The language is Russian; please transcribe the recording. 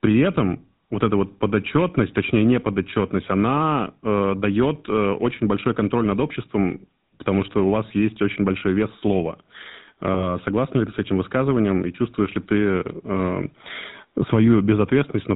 При этом вот эта вот подотчетность, точнее не подотчетность, она э, дает э, очень большой контроль над обществом, потому что у вас есть очень большой вес слова. Э, согласна ли ты с этим высказыванием и чувствуешь ли ты э, свою безответственность, но